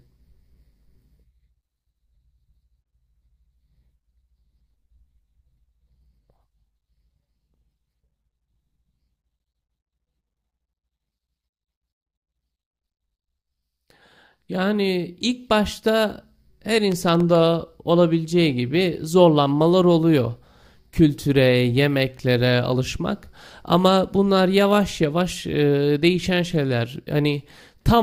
Yani ilk başta her insanda olabileceği gibi zorlanmalar oluyor. Kültüre, yemeklere alışmak. Ama bunlar yavaş yavaş e, değişen şeyler. Hani tam